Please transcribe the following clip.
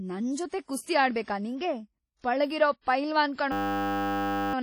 ನನ್ಜೊತೆ ಕುಸ್ತಿ ಆಡ್ಬೇಕಾ ನಿಂಗೆ?! ಪಳಗಿರೋ ಪೈಲ್ವಾನ್‌ ಕಣೋ